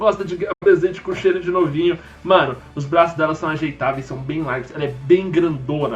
gosta de ganhar presente com cheiro de novinho? Mano, os braços dela são ajeitáveis, são bem largos. Ela é bem grandona,